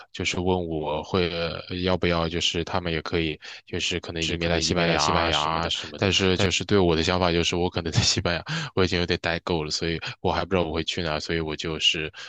就是问我会，呃要不要，就是他们也可以，就是可能移民来西班牙啊什么的。但是就是对我的想法就是，我可能在西班牙我已经有点待够了，所以我还不知道我会去哪，所以我就是